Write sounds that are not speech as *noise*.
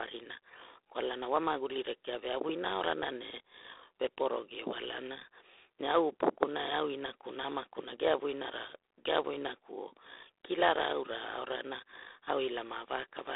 kwrina kwalana wa maguli rekea veavu ina aorana ne peporo ge walana ne au upuku *noise* e au inakuna amakuna ge avu ina ra ge avuina kuo kilara aura aorana au e ilava ava kavarana